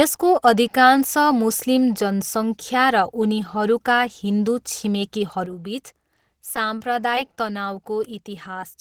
यसको अधिकांश मुस्लिम जनसङ्ख्या र उनीहरूका हिन्दु छिमेकीहरूबिच साम्प्रदायिक तनाउको इतिहास छ।